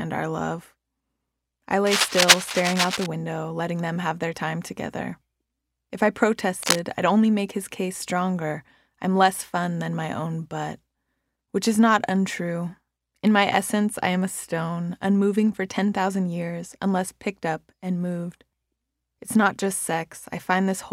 our love. I lay still, staring out the window, letting them have their time together. If I protested, I'd only make his case stronger. I'm less fun than my own butt. Which is not untrue. In my essence, I am a stone, unmoving for 10,000 years unless picked up and moved. It's not just sex, I find this